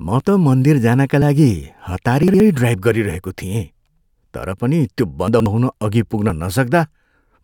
म त मन्दिर जानका लागि हतारिएरै ड्राइभ गरिरहेको थिएँ तर पनि त्यो बन्द हुनअघि पुग्न नसक्दा